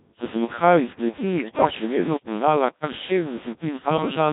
Ko sem odhajal iz kleti, je ta še vedno prodala kar šest desetin haložana